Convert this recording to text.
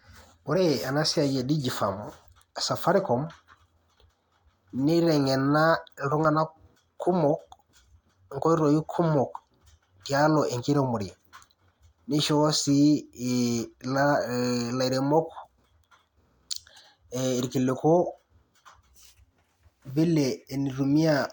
Kore ena siai e DigiFarm e Safaricom, neitengena iltung'ana kumok, oo nkoitoi kumok tialo enkiremore, neishoo sii ilairemok irkiliku vile enitumia